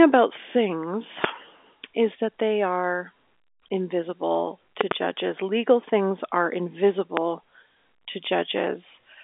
about things is that they are invisible to judges. Legal things are invisible to judges.